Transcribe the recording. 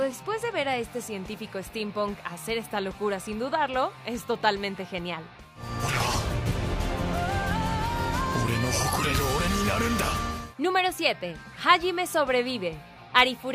después de ver a este científico steampunk hacer esta locura sin dudarlo, es totalmente genial. Número 7. Hajime sobrevive. Arifureta,